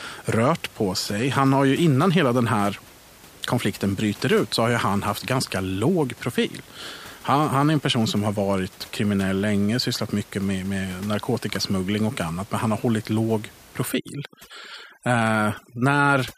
rört på sig. Han har ju innan hela den här konflikten bryter ut så har ju han haft ganska låg profil. Han, han, är en person som har varit kriminell länge, sysslat mycket med, med narkotikasmuggling och annat, men han har hållit låg profil. Eh, när